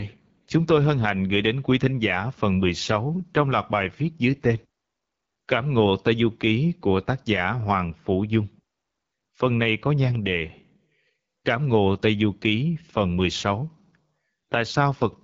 nay, chúng tôi hân hạnh gửi đến quý thính giả phần 16 trong loạt bài viết dưới tên Cảm ngộ Tây Du Ký của tác giả Hoàng Phủ Dung. Phần này có nhan đề Cảm ngộ Tây Du Ký phần 16 Tại sao Phật